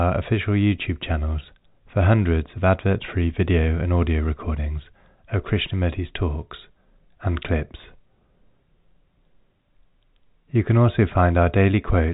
our official YouTube channels for hundreds of advert free video and audio recordings of Krishnamurti's talks and clips. You can also find our daily quotes